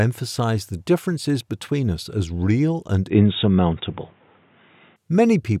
emphasize the differences between us as real and insurmountable. Many people